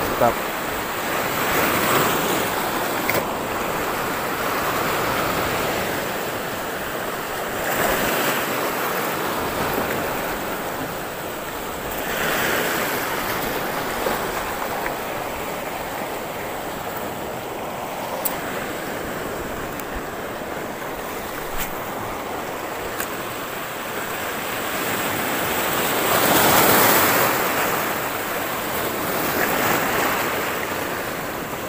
tetap.